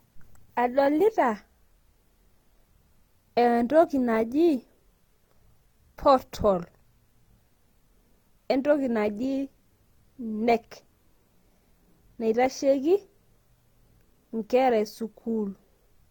adolita entoki naji portal entoki naji knec naitasheki inkera esukuul,